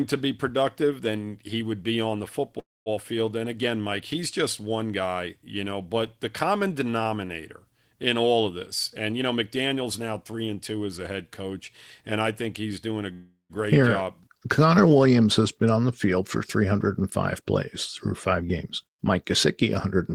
to be productive, then he would be on the football field. And again, Mike, he's just one guy, you know. But the common denominator in all of this, and you know, McDaniel's now three and two as a head coach, and I think he's doing a great Here, job. Connor Williams has been on the field for 305 plays through five games. Mike Gesicki, 150